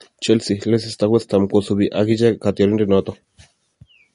Chelsea, Leicester ak Westham kosubi akichek kotioriendenoto.